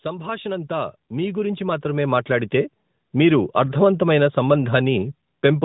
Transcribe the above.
సంభాషణంతా మీ గురించి మాత్రమే మాట్లాడితే, మీరు అర్ధవంతమైన సంబంధాన్ని